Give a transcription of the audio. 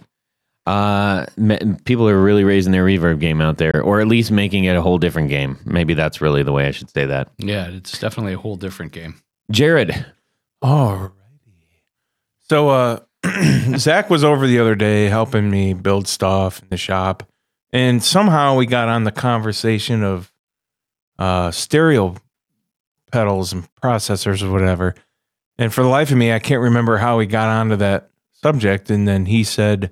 Uh, me- people are really raising their reverb game out there, or at least making it a whole different game. Maybe that's really the way I should say that. Yeah, it's definitely a whole different game. Jared, Alrighty. So, uh, Zach was over the other day helping me build stuff in the shop, and somehow we got on the conversation of uh, stereo pedals and processors or whatever. And for the life of me, I can't remember how we got onto that subject. And then he said,